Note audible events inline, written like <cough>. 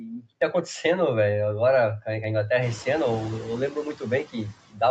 e o que tá acontecendo, <laughs> velho? Agora com a com a Inglaterra esse ano, eu, eu lembro muito bem que, que dava,